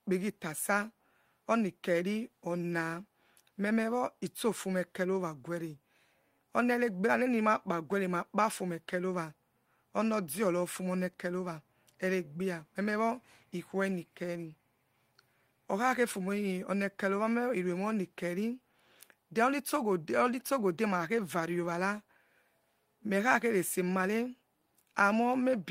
pagnitasa onikeri onah memewo itso fumi ekerowo guere oni ere gbiara nenimakpa guere makpa fumi ekerowa onodio rofumi onekerowa ereghi memewo ikuenikere okhakhe fumi oniekero meme woiru emonikeri then onitso ghode itso gode makha kevare owa ra mekhakherese mare amor may be